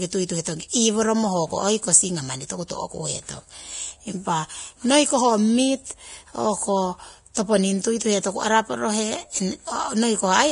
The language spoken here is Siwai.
tuituhetong manni roki iiworomo nomotuki hoi kiko singa manni toku to'kuhetong. Impa noi ko miiti topo tuituhe ho miiti toku araporohe noiko aii